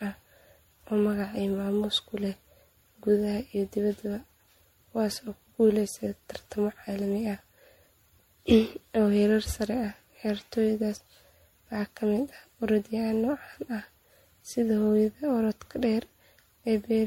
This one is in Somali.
ah oo magac iyo maamuus ku leh gudaha iyo dibadda kuwaas oo ku guuleystay tartamo caalami ah oo heerar sare ah ciyaartooydaas waxaa ka mid ah orodyahanno caan ah sida hooyada orodka dheer ee